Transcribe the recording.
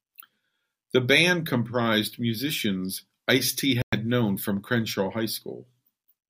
The band comprised musicians Ice-T had known from Crenshaw High School.